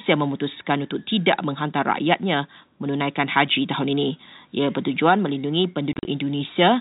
memutuskan untuk tidak menghantar rakyatnya menunaikan haji tahun ini. Ia bertujuan melindungi penduduk Indonesia